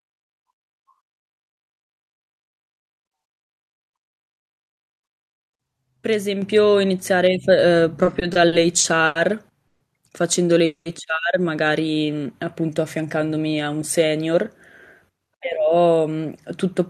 Per esempio, iniziare f- eh, proprio dall'HR, facendo l'HR, magari mh, appunto affiancandomi a un senior, però mh, tutto